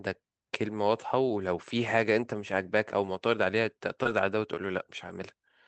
عندك كلمه واضحه ولو في حاجه انت مش عاجباك او معترض عليها تعترض على ده وتقول له لا مش هعملها